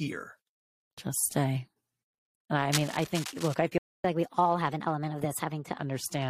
here. Just stay. And I mean, I think, look, I feel like we all have an element of this having to understand